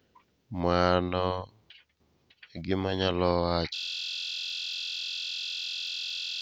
Mano e gima anyalo wacho